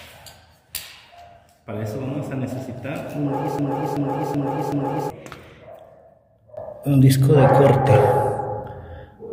Para eso vamos a necesitar un Un disco de corte.